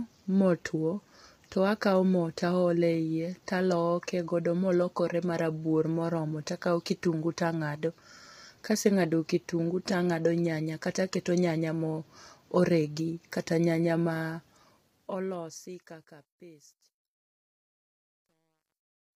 motwo, to akao mo to aolo e ie, taloke godo molokore marabuor moromo. Takao kitungu tangádo, kasengádo kitungu, tangádo nyanya, kata aketo nyanya maoregi kata nyanya ma olosi kaka paste to